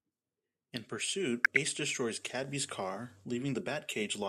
In pursuit, Ace destroys Cadby's car, leaving the bat cage